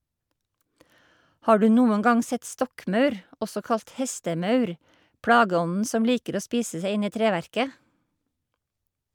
Har du noen gang sett stokkmaur , også kalt hestemaur, plageånden som liker å spise seg inn i treverket?